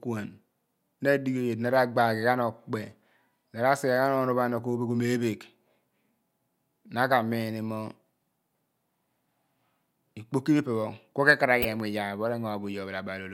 ukuan ku na adighi yedi di na wa igba ghi yogh ghan okpe na ra/sighe obnu pho kꞌopheghom ephega nia ka miini mo ikpoki pho ipe pho ku ekerayhi ehmu waar pho rꞌenye ghan bo torobo nye pho osien ahe pho rabirin, pho roomo ede pho ra torotoro po ekpisi pho na dua bo aan. Ikpoki oho ire pho ku rꞌenyu ghan bo ye ophalabaal